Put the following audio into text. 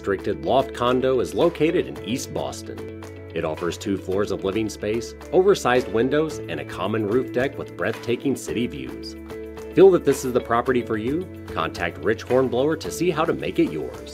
restricted loft condo is located in East Boston. It offers two floors of living space, oversized windows, and a common roof deck with breathtaking city views. Feel that this is the property for you? Contact Rich Hornblower to see how to make it yours.